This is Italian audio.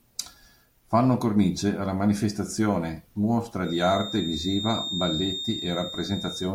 Fanno cornice alla manifestazione mostre di arte visiva, balletti e rappresentazioni